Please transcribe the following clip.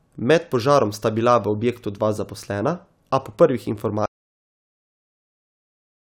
Med požarom sta bila v objektu dva zaposlena, a po prvih informacijah